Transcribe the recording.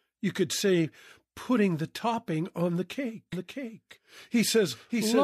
you could say, putting the topping on the cake. He says,